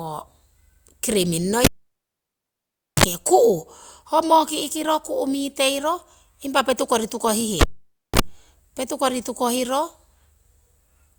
creaming eneke ku' miteiro impa. petu kori tukohihetong, petukori tukohiro